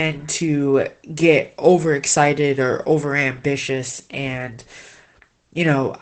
tend to get overexcited or overambitious, and you know,